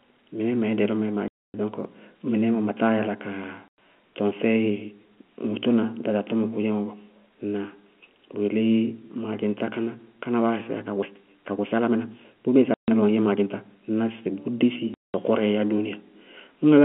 Mɩnɛɛ mɛ dɛ lɔ ma yɛ maadzɩŋtá ɖɔñkɔɔ, mɩnɛɛ mɛ ma táa yála ka tɔŋ fɛɩ ŋʋ tʋna ɖaɖa tɔmɔ kodzémɔ bɔɔ. Ŋnáa? Bʋ yelé maadzɩŋtá káná, káná báásíya ka wɛ kawɛ fɛ álámɩná. Bʋʋ bíɩ ŋsɩ álámɩná lɔ ŋñ yɛ maadzɩŋtá, ŋñ ná sɩ bʋʋ dési sɔkɔrɛɛ yá dúúnia. Ñŋ